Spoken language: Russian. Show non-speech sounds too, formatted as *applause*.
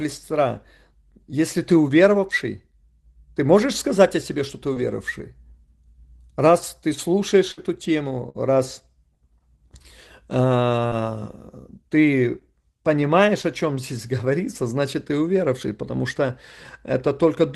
или сестра, если ты уверовавший, ты можешь сказать о себе, что ты уверовавший? раз ты слушаешь эту тему, раз э, ты понимаешь, о чем здесь *laughs* говорится, значит, ты уверовавший, потому что это только